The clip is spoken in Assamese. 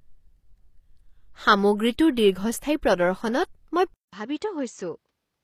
সামগ্ৰীটোৰ দীৰ্ঘস্থায়ী প্ৰদৰ্শনত মই প্ৰভাৱিত হৈছো।